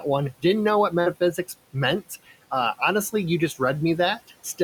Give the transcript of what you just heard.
one. Didn't know what metaphysics meant. Uh, honestly, you just read me that. Still